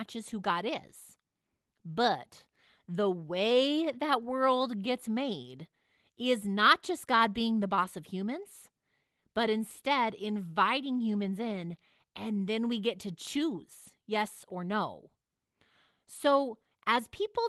matches who God is. But the way that world gets made is not just God being the boss of humans, but instead inviting humans in and then we get to choose yes or no. So, as people